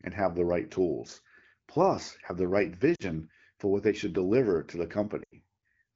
and have the right tools, plus have the right vision for what they should deliver to the company.